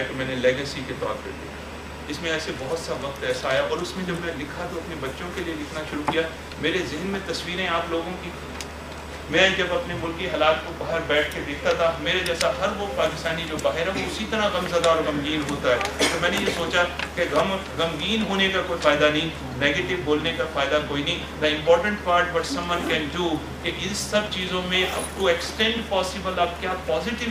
कि मैंने लेगेसी के तौर पर लिखा इसमें ऐसे बहुत सा वक्त ऐसा आया और उसमें जब मैं लिखा तो अपने बच्चों के लिए लिखना शुरू किया मेरे जहन में तस्वीरें आप लोगों की मैं जब अपने मुल्की हालात को बाहर बैठ के देखता था मेरे जैसा हर वो पाकिस्तानी जो बाहर है वो उसी तरह गमजदा और गमगीन होता है तो मैंने ये सोचा कि गम गमगीन होने का कोई फ़ायदा नहीं नेगेटिव बोलने का फ़ायदा कोई नहीं the important part but someone can do कि इन सब चीज़ों में अप टू एक्सटेंड पॉसिबल आप क्या पॉजिटिविटी